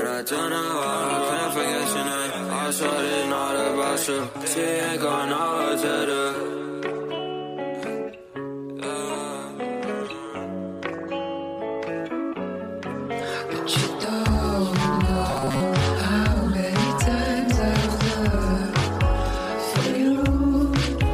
don't know why I can't forget your name. I about you. She ain't to do.